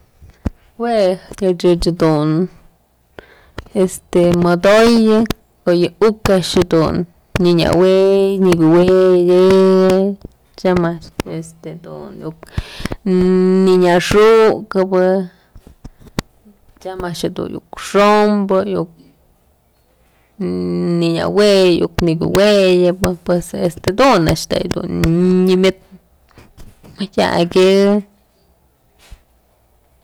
Jue ëch dun modoyë ko'o yë uk a'ax dun nyënëwey nyëkuweyë tyam a'ax este dun nynyaxukëbë tyam a'ax jedun iuk xombë nyënëwey nyëkuweyë pues este jadun a'ax dun nyëmët mëdyakyë.